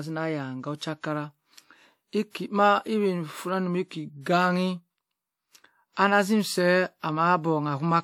zina yan ochakara aha zin se anah bongha